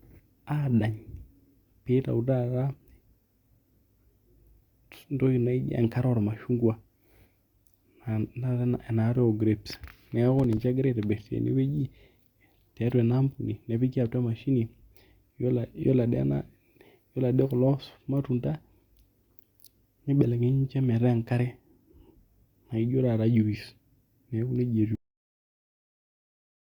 adany pitau taata entoki naijo enkare ormashungwa, enaare ograpes neaku kegira aitobir tenewueji tiatua enkampuni negirai apik atua emashini yiolo ade kulo matunda nibelekenyi metaa ijo enkare naijo taata juice neaku nejia etiu.